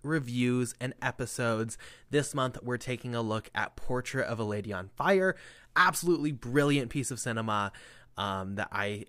reviews and episodes this month we're taking a look at portrait of a lady on fire absolutely brilliant piece of cinema um, that I